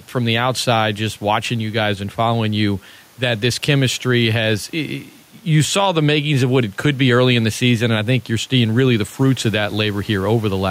from the outside just watching you guys and following you that this chemistry has you saw the makings of what it could be early in the season and I think you're seeing really the fruits of that labor here over the